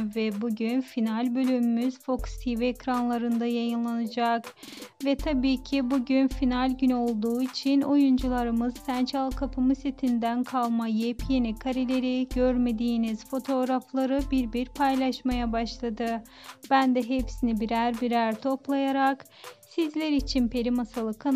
ve bugün final bölümümüz Fox TV ekranlarında yayınlanacak. Ve tabii ki bugün final günü olduğu için oyuncularımız Sen Kapımı setinden kalma yepyeni kareleri, görmediğiniz fotoğrafları bir bir paylaşmaya başladı. Ben de hepsini birer birer toplayarak Sizler için Peri Masalı